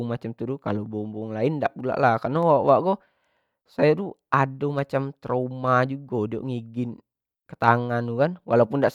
macam itu, samo yang lain idak pulak karno uwak-uwak ko sayo ado macam trauma jugo dio ngigit ketangan kan walaupun dak